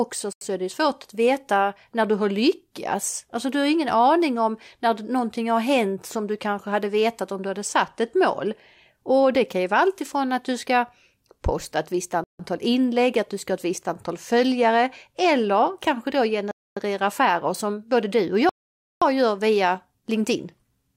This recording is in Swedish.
också så är det svårt att veta när du har lyckats. Alltså du har ingen aning om när någonting har hänt som du kanske hade vetat om du hade satt ett mål. Och det kan ju vara alltifrån att du ska posta ett visst antal inlägg, att du ska ha ett visst antal följare eller kanske då generera affärer som både du och jag gör via LinkedIn.